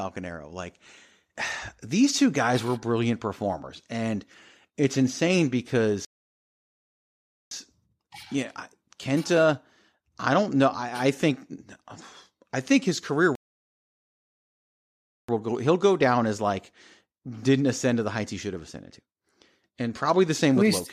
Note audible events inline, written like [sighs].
Falcon Arrow. Like [sighs] these two guys were brilliant performers, and it's insane because yeah, you know, Kenta. I don't know. I, I think I think his career will go. He'll go down as like didn't ascend to the heights he should have ascended to, and probably the same at with least, Low